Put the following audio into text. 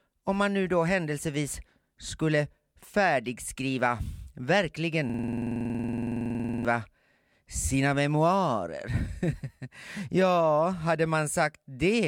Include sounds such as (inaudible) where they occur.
om man nu då händelsevis skulle färdigskriva, verkligen sina memoarer. (laughs) ja, hade man sagt det